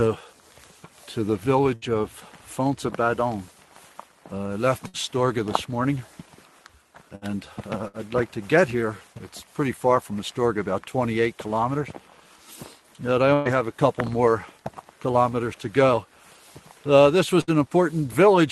to to the village of Foncebadon. Uh, I left Astorga this morning, and uh, I'd like to get here. It's pretty far from Astorga, about 28 kilometers. Yet I only have a couple more kilometers to go. Uh, this was an important village